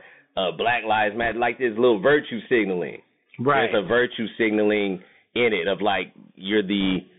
uh, Black Lives Matter, like this little virtue signaling. Right. There's a virtue signaling in it of like you're the